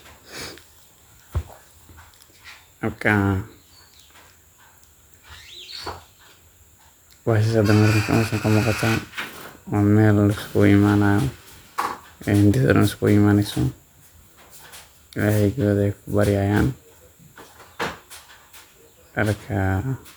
u muuqataa meel la isku imaanayo — Hindida dhan isku imaanayso — oo Ilaahigooda ay ku baryayaan. Marka